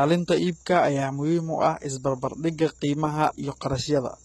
Ilaalinta iibka ayaa muhiim u ah isbarbardhigga qiimaha iyo kharashyada.